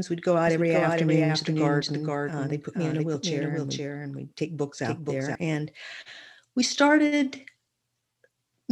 we'd go out every afternoon to the garden uh, they put me in a wheelchair and we'd take books out there. And we started